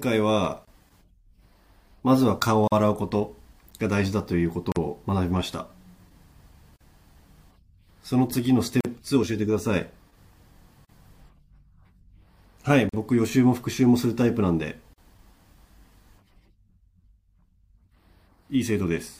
回は、まずは顔を洗うことが大事だということを学びました。その次のステップ2を教えてください。はい、僕予習も復習もするタイプなんで、いい生徒です。